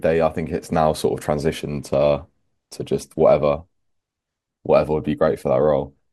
they I think it's now sort of transitioned to to just whatever whatever would be great for that role.